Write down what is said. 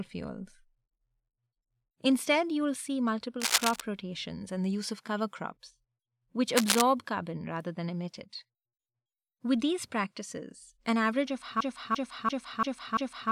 fuels. Instead, you'll see multiple crop rotations and the use of cover crops, which absorb carbon rather than emit it. With these practices, an average of